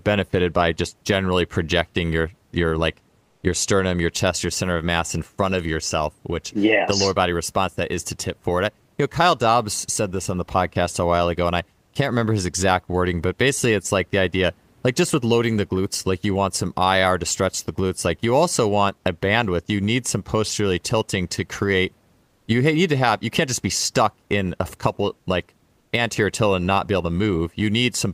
benefited by just generally projecting your your like your sternum, your chest, your center of mass in front of yourself, which yes. the lower body response that is to tip forward. I, you know, Kyle Dobbs said this on the podcast a while ago, and I can't remember his exact wording, but basically it's like the idea, like just with loading the glutes, like you want some IR to stretch the glutes, like you also want a bandwidth. You need some posteriorly tilting to create you need to have you can't just be stuck in a couple like anterior tilt and not be able to move. You need some